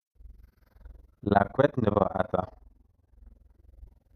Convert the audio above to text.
Lakwet nebo ata?